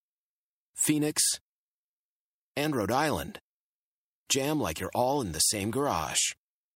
Phoenix, and Rhode Island jam like you're all in the same garage.